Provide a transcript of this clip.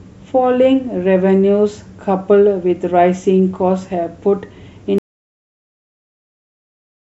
falling revenues coupled with rising cost have put industry